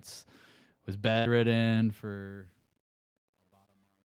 Was bedridden for about a month